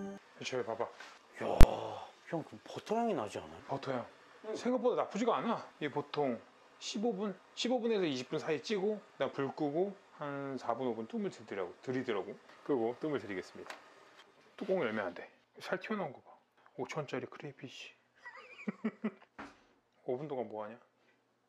저기 봐봐. 야, 형 그럼 버터향이 나지 않아요? 버터향. 응. 생각보다 나쁘지가 않아. 이게 보통 15분? 15분에서 20분 사이 찌고 그다음 불 끄고 한 4분 5분 뜸을 들이라고 들이더라고. 끄고 뜸을 들이겠습니다. 뚜껑 열면 안 돼. 살 튀어나온 거 봐. 5천짜리 크레이피쉬. 5분 동안 뭐 하냐?